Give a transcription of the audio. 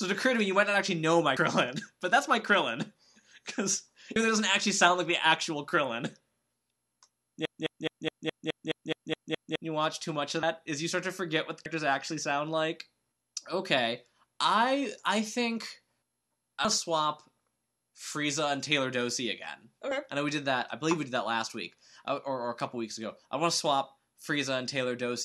So it occurred to me you might not actually know my Krillin, but that's my Krillin. Because even though it doesn't actually sound like the actual Krillin. you watch too much of that, is you start to forget what the characters actually sound like. Okay. I I think I want to swap Frieza and Taylor Doose again. Okay. I know we did that. I believe we did that last week uh, or, or a couple weeks ago. I want to swap Frieza and Taylor Doose